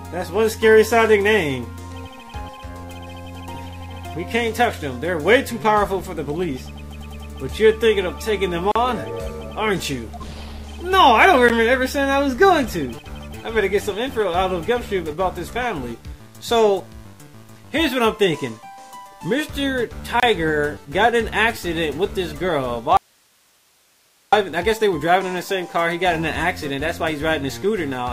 That's one scary sounding name. We can't touch them. They're way too powerful for the police. But you're thinking of taking them on, aren't you? No, I don't remember ever saying I was going to. I better get some info out of Gumshoe about this family. So, here's what I'm thinking. Mr. Tiger got an accident with this girl, Violet. driving, I guess they were driving in the same car. He got in an accident. That's why he's riding a scooter now,